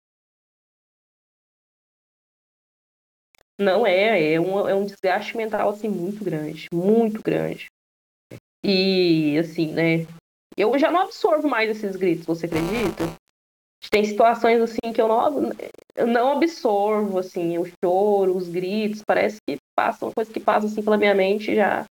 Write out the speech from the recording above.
Não é, é um, é um desgaste mental assim muito grande, muito grande. E assim, né? Eu já não absorvo mais esses gritos, você acredita? Tem situações assim que eu não, eu não absorvo, assim, o choro, os gritos, parece que passa uma coisa que passa assim pela minha mente e já